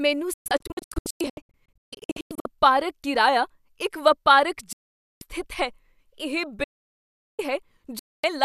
ਮੈਨੂੰ ਸੱਚਮੁੱਚ ਖੁਸ਼ੀ ਹੈ ਕੀ ਇਹ ਵਪਾਰਕ ਕਿਰਾਇਆ ਇੱਕ ਵਪਾਰਕ ਸਥਿਤ ਹੈ। ਇਹ ਹੈ ਮੈਂ